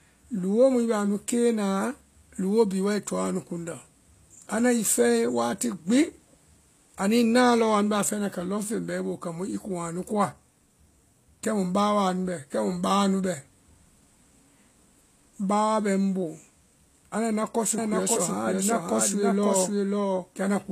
luwoo mu i bɛ anu kee naã luwoo bhí wai toa anu kuŋndɔ. Anda i fɛɛe wati gbi, anuĩ naã lɔɔ anu bɛ a fɛɛ na kɛ lɔŋ feŋ bɛ i boo kɛmu i kuŋ anu kɔa, kɛmu báawaa nu bɛ, kɛmu báa nu bɛ, báawa bɛ ŋ boo anda ŋna kɔsu kulɛɛ sɔ hãale, ŋna kɔsue lɔɔ kɛ anda